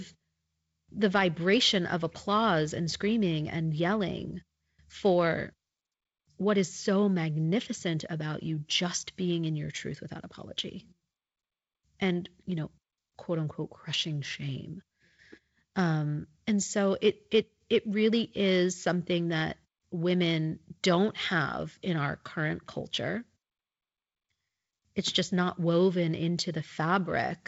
the vibration of applause and screaming and yelling for what is so magnificent about you just being in your truth without apology and, you know, quote unquote, crushing shame. Um, and so it it it really is something that women don't have in our current culture. It's just not woven into the fabric